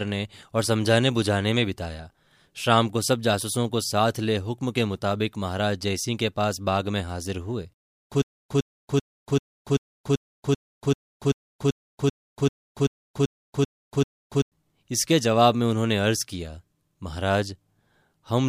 करने और समझाने बुझाने में बिताया शाम को सब जासूसों को साथ ले हुक्म के मुताबिक महाराज जयसिंह के पास बाग में हाजिर हुए खुद इसके जवाब में उन्होंने अर्ज किया महाराज हम